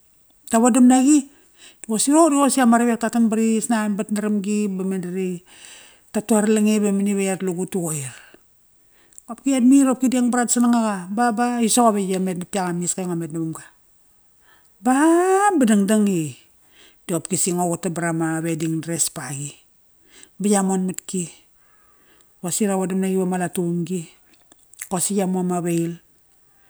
ta vodam naqi, qosi roqo ri qosi ravek ta tan ba ri snanbat naram gi meda ri, ta tu ara lange ve mani ve ia rat lagut da qoir. Qopki iat mir qopki deng vrat sanang aqa ba, ba i soqop etk i ya met nap yak amiska i ngo met navam ga. Ba, ba dangdang i diqopkisi ngo quatam varama wedding dress baqaqi. Ba ia monmatki, qosi ra vodam naqi vama latumgi. Qosi ya mu ama veil.